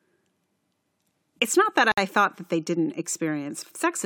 It's not that I thought that they didn't experience